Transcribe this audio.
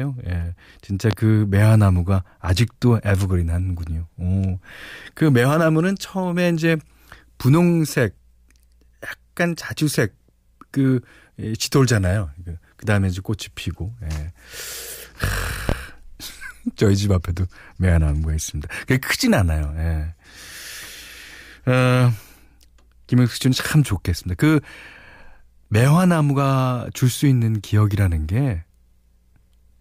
예. 진짜 그 매화나무가 아직도 에버그린 한군요. 오. 그 매화나무는 처음에 이제 분홍색 약간 자주색 그 지돌잖아요. 그, 그 다음에 이제 꽃이 피고. 예. 저희 집 앞에도 매화나무가 있습니다. 그게 크진 않아요. 예. 어, 김영숙 씨는 참 좋겠습니다. 그 매화나무가 줄 수 있는 기억이라는 게